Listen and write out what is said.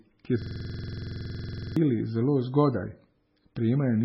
ki upokojili zelo zgodaj, prejemajo